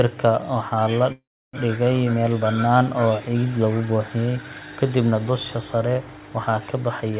Taayirka waxaa la dhigay meel bannaan oo ciid lagu buuxiyay, kadibna dusha sare waxaa ka baxaya